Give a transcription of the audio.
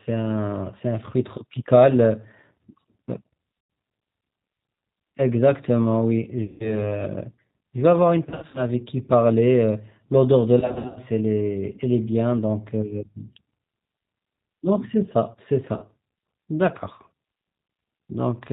un, c'est un fruit tropical. Euh, Exactement, oui. Je euh, je vais avoir une personne avec qui parler. euh, l'odeur de l'ananas, elle est, elle est bien. Donc, euh, donc c'est ça, c'est ça. D'accord. Donc,